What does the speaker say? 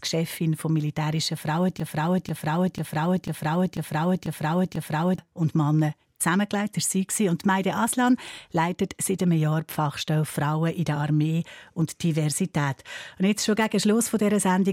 Chefin vom militärischen Frauendienst und Männern zusammengeleitet. Sie und Meide Aslan leitet seit einem Jahr die Fachstelle Frauen in der Armee und Diversität. Und jetzt schon gegen Schluss von dieser Sendung